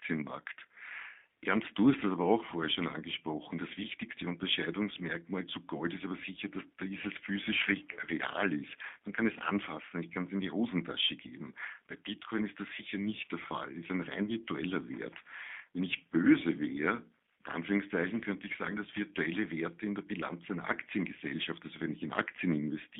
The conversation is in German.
Aktienmarkt. Ernst, du hast das aber auch vorher schon angesprochen. Das wichtigste Unterscheidungsmerkmal zu Gold ist aber sicher, dass dieses physisch real ist. Man kann es anfassen, ich kann es in die Hosentasche geben. Bei Bitcoin ist das sicher nicht der Fall, ist ein rein virtueller Wert. Wenn ich böse wäre, in Anführungszeichen könnte ich sagen, dass virtuelle Werte in der Bilanz einer Aktiengesellschaft, also wenn ich in Aktien investiere,